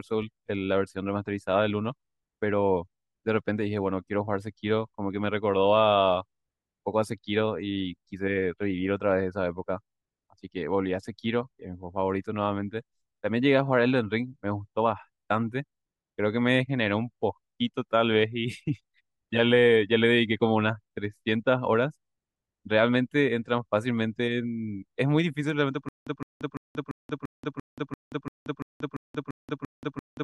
Souls, el- la versión remasterizada del uno pero de repente dije, bueno, quiero jugar Sekiro, como que me recordó a, un poco a Sekiro y quise revivir otra vez esa época. Así que volví a Sekiro, que es mi juego favorito nuevamente. También llegué a jugar Elden Ring, me gustó bastante. Creo que me degeneró un poquito tal vez y ya le, ya le dediqué como unas 300 horas. Realmente entran fácilmente en... Es muy difícil realmente poner